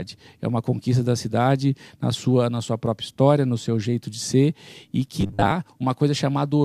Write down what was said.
É uma conquista da cidade na sua, na sua própria história, no seu jeito de ser, e que dá uma coisa chamada